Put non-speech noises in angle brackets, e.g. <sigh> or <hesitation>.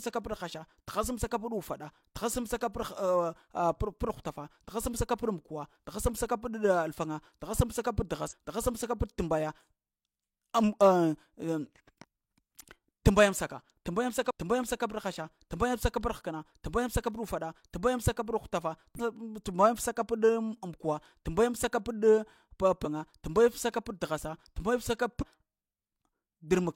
t'ghəsamsaka-peɗ-hasha, t'ghəsamsaka-peɗ-ufaɗa, t'ghəsamsaka-peɗ-aa <hesitation> hutafa, t'ghəsamsaka-peɗ-amkwuwa, t'ghəsamsaka-peɗ-ile plfaŋa, t'ghəsamsaka-peɗ-t'ghasa, t'ghəsamsaka-peɗ-t'mbaya, pma, <hesitation> t'mbayamsaka, t'mbayamsaka-peɗ-tala, t'mbayamsaka-peɗ-hasha, t'mbayamsaka-peɗ-həkəna t'mbayamsaka-peɗ-ufaɗa, t'mbayamsaka-peɗ-hutafa t'mbayamsaka-peɗ-, t'mbayamsaka-peɗ-amkwuwa, t'mbayamsaka-peɗ-?. peɗ alfaŋa, t'mbayamsaka-peɗ-t'ghasa, t'mbayamsaka-peɗ-t'mbaya, drəmke